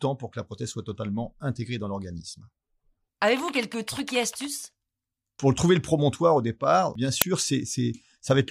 temps pour que la prothèse soit totalement intégrée dans l'organisme. Avez-vous quelques trucs et astuces Pour trouver le promontoire au départ, bien sûr, c'est ça va être